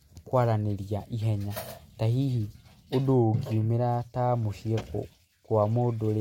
kũaraniĩrĩa ĩhenya ta hihi ũndũ ũngĩũmĩra mũcíĩ kwa mũndũ